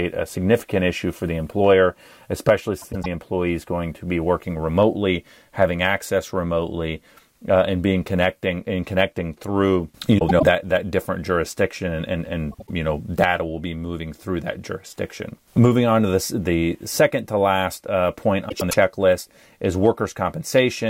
a significant issue for the employer, especially since the employee is going to be working remotely, having access remotely, uh, and being connecting and connecting through you know that that different jurisdiction and, and, and you know data will be moving through that jurisdiction. Moving on to this, the second to last uh, point on the checklist is workers' compensation.